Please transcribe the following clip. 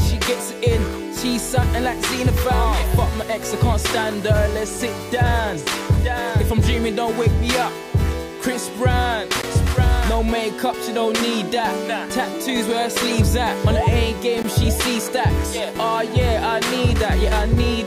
she gets it in. She's something like Xenophon. Oh, Fuck my ex, I can't stand her. Let's sit down. If I'm dreaming, don't wake me up. Chris Brown. No makeup, she don't need that. Nah. Tattoos where her sleeves at. On the A game, she see stacks. Yeah. Oh yeah, I need that. Yeah, I need